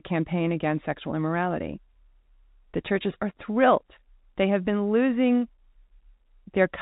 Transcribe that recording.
campaign against sexual immorality. The churches are thrilled. They have been losing their